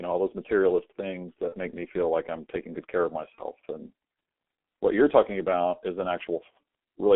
know all those materialist things that make me feel like i'm taking good care of myself and what you're talking about is an actual